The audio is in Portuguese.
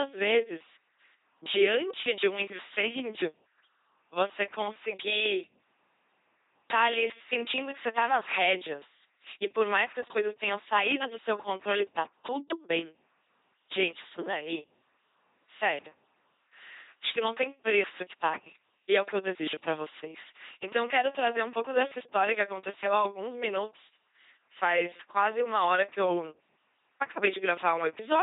vezes, diante de um incêndio, você conseguir estar tá ali sentindo que você está nas rédeas e por mais que as coisas tenham saído do seu controle, tá tudo bem. Gente, isso daí, sério. Acho que não tem preço que pague. E é o que eu desejo para vocês. Então, eu quero trazer um pouco dessa história que aconteceu há alguns minutos. Faz quase uma hora que eu acabei de gravar um episódio.